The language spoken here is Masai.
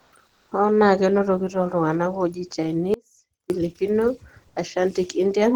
Hoo naa, enotoki toltunganak oji Chinese, Filipino, Asiatic Indian,